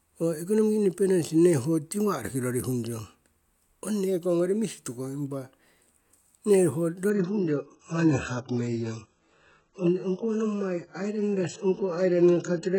ho economic independence ne ho tiwah roki rorihung yong ong nekong gnori miisshi kori tukong ho rorihung yo mani hapo meng yong ong koh nommai islanders ong koh island